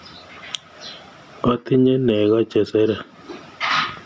Atinye nego che sere.